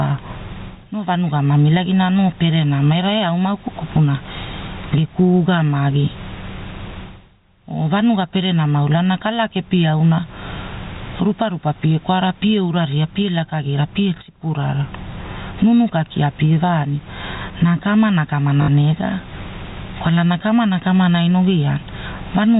noo vanua mamilagina noo pere nama era ee au maauku kopuna. Geku ugamagi. Wo vanua pene nama ulana kala kepi auna. Rupa rupa pie kwara, pie uraria pie lakagina pie tipura. Nunuka kia pie vaa anira, na kamana kamananega, kwalana kamana kamana enovea,